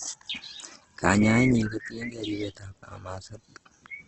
Kanyaenyin kotkyingei ribetab kamaset.